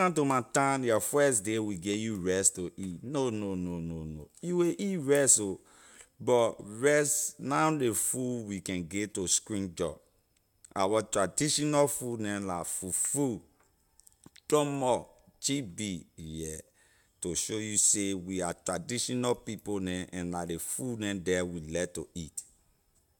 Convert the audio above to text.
to my town your first day we give you rice to eat no no no no no you wey eat rice ho but rice na ley food we can give to stranger our traditional food neh la fufu dumboy gb yeah to show you say we are traditional people neh and la ley food neh the we like to eat